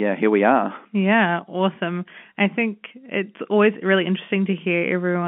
yeah, here we are. Yeah, awesome. I think it's always really interesting to hear everyone's